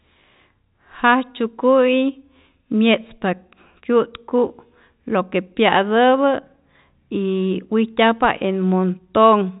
Jajtzyuku'i mye'tzpa kyu'tku lo que pya'täpä y wijtyajpa en monton